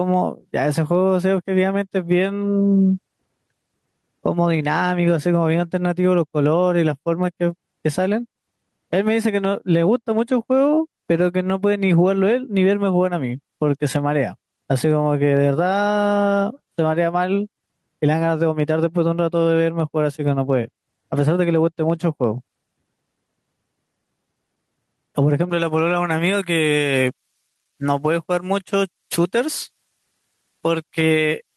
como, ya ese juego o sea, objetivamente es bien como dinámico, así como bien alternativo los colores y las formas que, que salen. Él me dice que no le gusta mucho el juego, pero que no puede ni jugarlo él ni verme jugar a mí, porque se marea. Así como que de verdad se marea mal y le dan ganas de vomitar después de un rato de verme jugar, así que no puede. A pesar de que le guste mucho el juego. O por ejemplo, la polola de un amigo que no puede jugar mucho shooters porque el